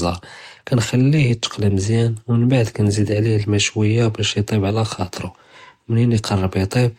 כּנְחַלֵּיה יִתְקַלֵּי מְזִיַאן מִנְבַּעְד כּנְזִיד עָלֵיה אלמָא שְׁוִיָה בַּאש יִטַּיְּב עַל חְ'טָרוּ, מִין יִקְּרַב יִטַּיְּב